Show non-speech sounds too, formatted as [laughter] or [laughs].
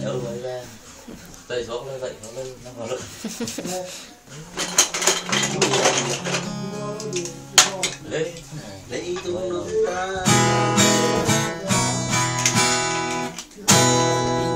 dậy nó lên dậy xuống lên nó vào lực [laughs]